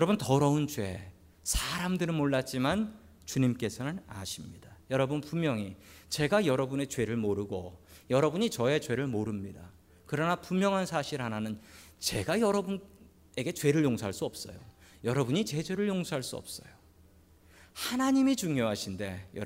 여러분 더러운 죄 사람들은 몰랐지만 주님께서는 아십니다. 여러분 분명히 제가 여러분의 죄를 모르고 여러분이 저의 죄를 모릅니다. 그러나 분명한 사실 하나는 제가 여러분에게 죄를 용서할 수 없어요. 여러분이 제 죄를 용서할 수 없어요. 하나님이 중요하신데